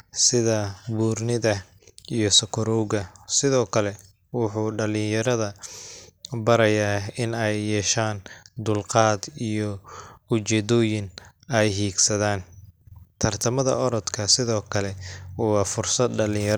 sida buurnida iyo sonkorowga. Sidoo kale, wuxuu dhalinyarada barayaa in ay yeeshaan dulqaad iyo ujeedooyin ay hiigsadaan. Tartamada orodka sidoo kale waa fursad dhalinyarada